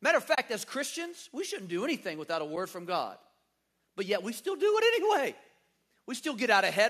Matter of fact, as Christians, we shouldn't do anything without a word from God. But yet we still do it anyway. We still get out ahead